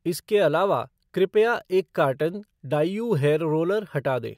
इसके अलावा, कृपया एक कार्टन डाईऊ हेयर रोलर हटा दें।